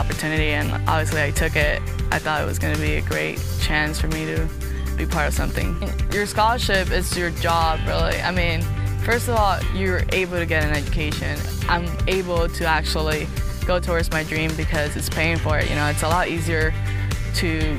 opportunity, and obviously I took it. I thought it was going to be a great chance for me to be part of something. Your scholarship is your job, really. I mean, First of all, you're able to get an education. I'm able to actually go towards my dream because it's paying for it. You know, it's a lot easier to